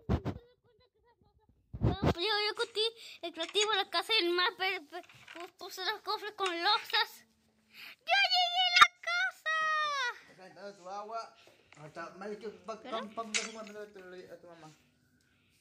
Pues yo, yo cutí el la casa y mar, puse los cofres con losas. ¡Yo llegué a la casa!